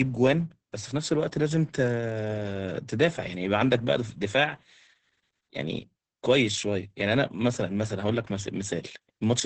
جوان بس في نفس الوقت لازم ت- تدافع يعني يبقى عندك بقى دف- دفاع يعني كويس شويه يعني انا مثلا مثلا هقول لك مس- مثال الماتش